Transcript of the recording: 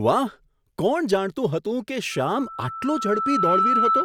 વાહ! કોણ જાણતું હતું કે શ્યામ આટલો ઝડપી દોડવીર હતો?